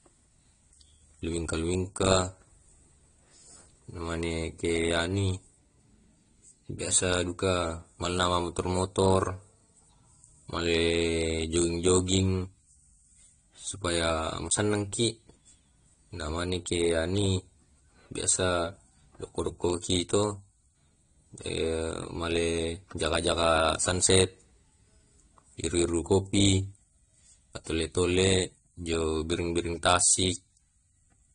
iyatu bisa masennang to.